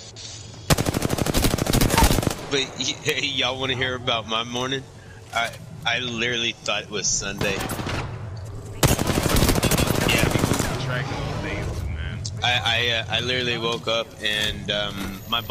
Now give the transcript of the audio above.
But hey, y'all want to hear about my morning? I I literally thought it was Sunday. I I, uh, I, literally woke up and um, my